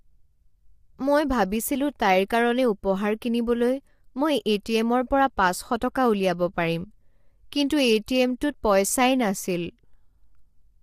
মই ভাবিছিলো তাইৰ কাৰণে উপহাৰ কিনিবলৈ মই এ টি এম ৰ পৰা পাঁচ শ টকা উলিয়াব পাৰিম কিন্তু এ টি এম টোত পইচাই নাছিল।